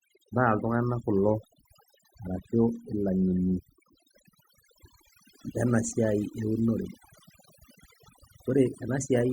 naa iltung'anak kulo arashu ilang'eni lenasiai eunore. Ore enasiai